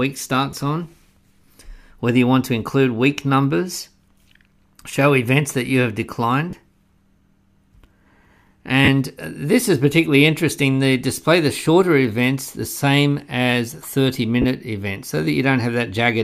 week starts on, whether you want to include week numbers, show events that you have declined. And this is particularly interesting. They display the shorter events the same as 30 minute events so that you don't have that jagged